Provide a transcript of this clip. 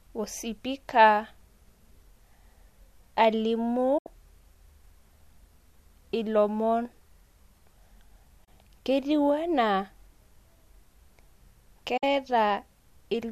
osipika alimu ilomon netiu enaa keeta